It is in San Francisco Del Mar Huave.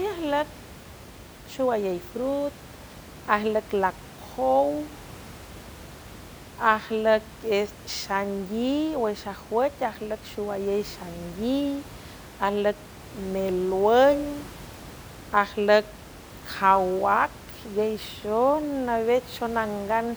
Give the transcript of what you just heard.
ajlüc xowayey frut ajlüc lacow ajlücsxaingui wüx ajwüc ajlüc xowayey xaingui ajlüc melwün ajlüc cawac giayxon nawech xonangan